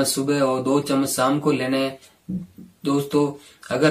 सुबह और दो चम्मच शाम को लेने दोस्तों अगर